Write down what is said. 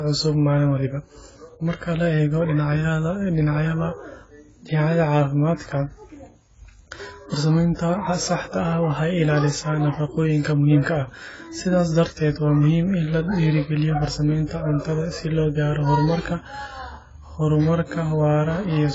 cusub mali waliba, marka lagaego lawada dinac, dinacyada cafimadka farsameynta sahda ah waxay ilalisa nafagoyinka muxiimka ah, sidhas daraded wa muxiim in ladiragaliyo fatsameynta cuntada si logaro hormarka waraa iyo